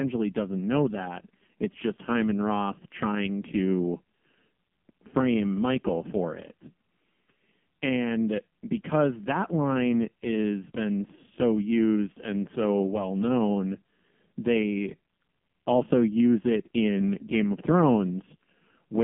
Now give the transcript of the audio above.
Pentangeli doesn't know that. It's just Hyman Roth trying to frame Michael for it. And because that line has been so used and so well known, they also use it in Game of Thrones,